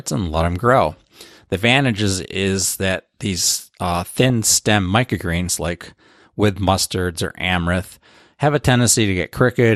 and let them grow. The advantages is that these uh, thin stem microgreens, like with mustards or amaranth, have a tendency to get crooked